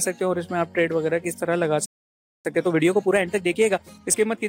सकते हैं सकते हो और इसमें आप ट्रेड वगैरह किस तरह लगा सकते हो तो वीडियो को पूरा एंड तक देखिएगा इसकी हिम्मत